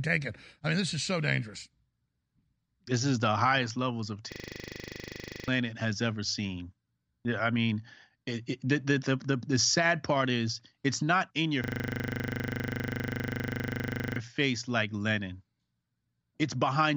take it. I mean, this is so dangerous. This is the highest levels of planet has ever seen. I mean, it, it, the, the, the, the sad part is it's not in your your face like Lenin. It's behind